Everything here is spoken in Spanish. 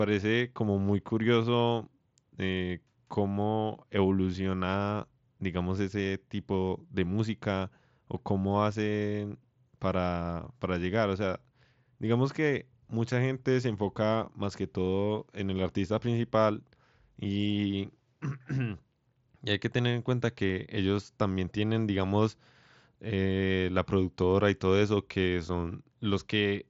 parece como muy curioso eh, cómo evoluciona, digamos, ese tipo de música o cómo hacen para, para llegar. O sea, digamos que mucha gente se enfoca más que todo en el artista principal y, y hay que tener en cuenta que ellos también tienen, digamos, eh, la productora y todo eso, que son los que